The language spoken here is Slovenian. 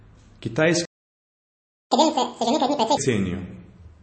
Kitajske delnice se že nekaj dni precej cenijo.